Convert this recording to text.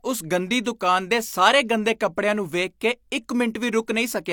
ਉਸ ਗੰਦੀ ਦੁਕਾਨ ਦੇ ਸਾਰੇ ਗੰਦੇ ਕੱਪੜਿਆਂ ਨੂੰ ਵੇਖ ਕੇ ਇੱਕ ਮਿੰਟ ਵੀ ਰੁਕ ਨਹੀਂ ਸਕਿਆ।